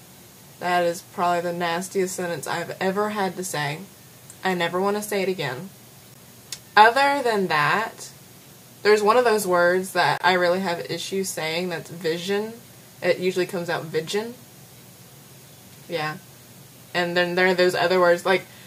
That is probably the nastiest sentence I've ever had to say. I never want to say it again. Other than that, there's one of those words that I really have issues saying that's vision. It usually comes out vision. Yeah. And then there are those other words like